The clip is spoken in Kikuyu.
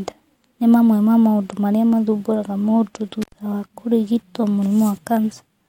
nda nĩ amwe a maũndũ arĩa mathumbũraga mũndũ thutha wa kũrigitwo mũrimũ wa kanca.